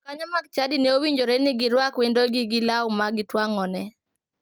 Jokanyo mag chadi ne owinjore ni girwak wendogi gi law ma gituang'one.